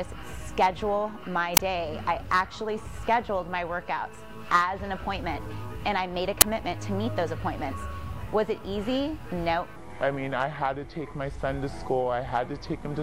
schedule my day. I actually scheduled my workouts as an appointment and I made a commitment to meet those appointments. Was it easy? No. I mean, I had to take my son to school, I had to take him to